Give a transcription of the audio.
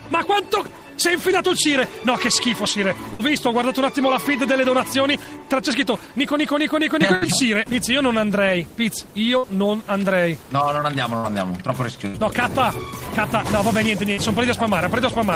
Ma quanto... Si è infilato il Sire! No, che schifo, Sire! L'ho visto, ho guardato un attimo la feed delle donazioni. Tra c'è scritto Nico, Nico, Nico, Nico, Nico il Sire. Piz, io non andrei. Piz, io non andrei. No, non andiamo, non andiamo. Troppo rischioso. No, catta! Catta! No, vabbè, niente, niente. Sono pronti a spammare, sono pronti a spammare.